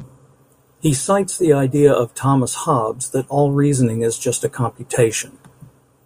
He cites the idea of Thomas Hobbes that all reasoning is just a computation.